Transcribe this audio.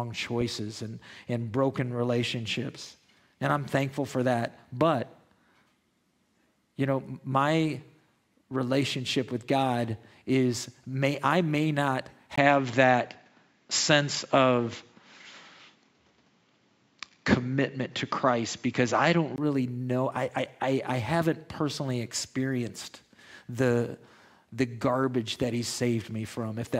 choices and, and broken relationships. And I'm thankful for that. But you know, my relationship with God is may I may not have that sense of commitment to Christ because I don't really know I I, I haven't personally experienced the the garbage that he saved me from, if that